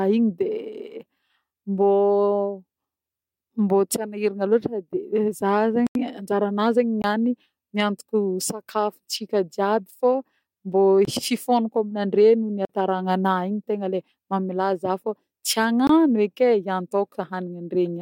igny de mbô mbô tsy anahiragna loatra de zah zegny anjaranah zegny niany miantoko sakafontsika jiaby fô mbô fifonako aminandreo noho ny hataragnanahy igny tegna le mamelà zah fô tsy agnano eky e, hiantohako hanignandreo